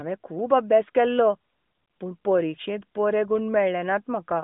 हांवें खूब अभ्यास केल्लो, पूण परिक्षेंत बरे गूण मेळ्ळें नात म्हाका.